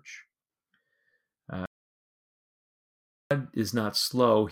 Uh, God is not slow,